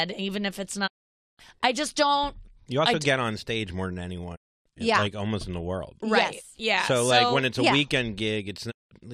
even if it's not I just don't. You also I get d- on stage more than anyone. Yeah. Like almost in the world. Right. Yes. Yeah. So, like when it's a yeah. weekend gig, it's